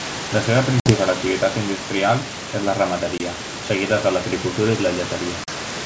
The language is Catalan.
La seva principal activitat industrial és la ramaderia, seguida de l'agricultura i la lleteria.